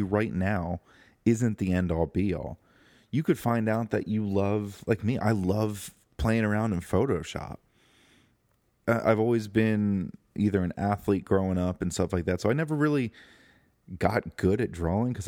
you right now isn't the end all be all. You could find out that you love, like me, I love playing around in Photoshop. I've always been either an athlete growing up and stuff like that. So I never really got good at drawing because